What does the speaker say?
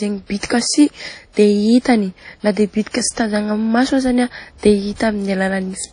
zegny bitika si dia itany. Na dia bitika amin'ny tsy tazagna i maso aza dia ita avy amin'ny alalan'ny